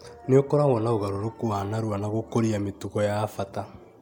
nĩ ũkoragwo na ũgarũrũku wa narua na gũkũria mĩtugo ya bata.